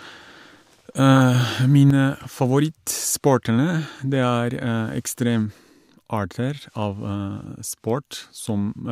Mine favorittsportene, det er ekstremarter av sport, som